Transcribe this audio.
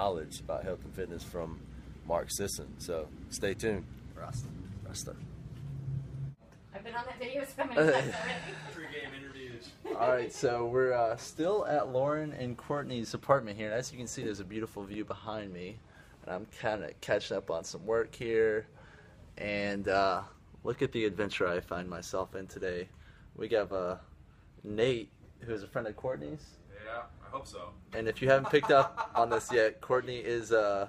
knowledge about health and fitness from Mark Sisson. So stay tuned. Rasta. Rasta. I've been on that video so many times already. game interviews. All right, so we're uh, still at Lauren and Courtney's apartment here. And as you can see, there's a beautiful view behind me. And I'm kind of catching up on some work here. And uh, look at the adventure I find myself in today. We have uh, Nate, who's a friend of Courtney's. Yeah, I hope so. And if you haven't picked up on this yet, Courtney is uh,